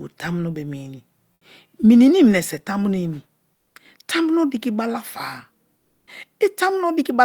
tamuno be mie nimi. Minini mineso tamuno enai tamuno diki balafa-a. I tamuno diki